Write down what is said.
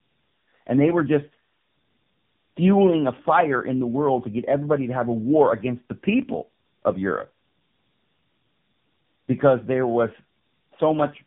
and they were just fueling a fire in the world to get everybody to have a war against the people of Europe. Because there was so much,